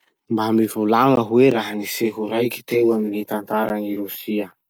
Mba mivolagna hoe raha-niseho raiky teo amy gny tantaran'i Rosia?